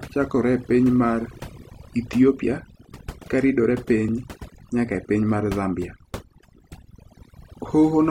chakore epiny mar Ethiopia ka ridore piny nyaka e piny mar Zambia. Hoho